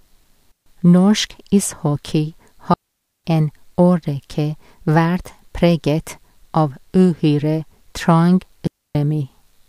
Norsk ishockey en årrekke vært preget av uhyre trang økonomi.